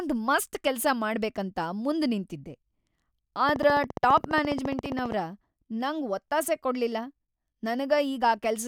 ಒಂದ್‌ ಮಸ್ತ್‌ ಕೆಲ್ಸ ಮಾಡಬೇಕಂತ ಮುಂದ್‌ ನಿಂತಿದ್ದೆ ಆದ್ರ ಟಾಪ್‌ ಮ್ಯಾನೆಜ್ಮೆಂಟಿನವ್ರ ನಂಗ್ ಒತ್ತಾಸೆ ಕೊಡಲಿಲ್ಲ, ನನಗ ಈಗ್ ಆ